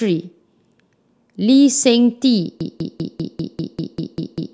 Lee Seng Tee